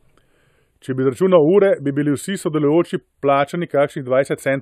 Če bi izračunal ure, bi bili vsi sodelujoči plačani kakšnih dvajset